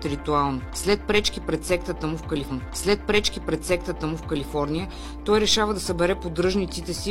ритуално. След пречки пред сектата му в Калифорния, той решава да събере поддръжниците си